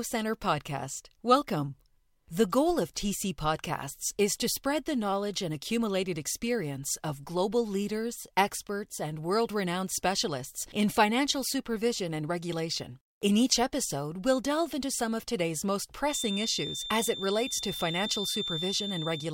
Centre podcast. Welcome. The goal of TC Podcasts is to spread the knowledge and accumulated experience of global leaders, experts, and world renowned specialists in financial supervision and regulation. In each episode, we'll delve into some of today's most pressing issues as it relates to financial supervision and